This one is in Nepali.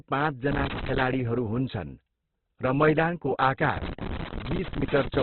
पाँचजना खेलाडीहरू हुन्छन् र मैदानको आकार बिस मिटर